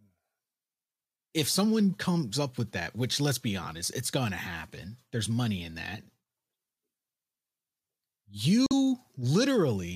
if someone comes up with that, which let's be honest, it's going to happen. There's money in that. You literally